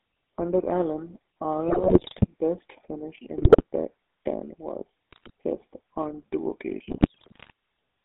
Under Allen, Iowa's best finish in the Big Ten was fifth, on two occasions.